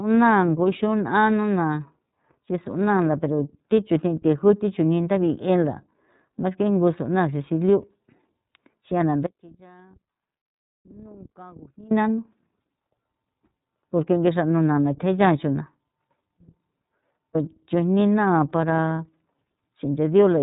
nguxu n'a nuna ch'es'una la pero thi chuthi nthe juthi chunenthe tanda bink'e la masken gozo na ceciliu' xiana ndathe nanu porque nge xranuna natheyaxra nuna ko chujni na o para xenche diola